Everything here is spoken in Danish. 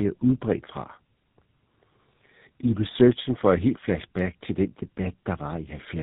bliver udbredt fra. I researchen får jeg helt flashback til den debat, der var i 70'erne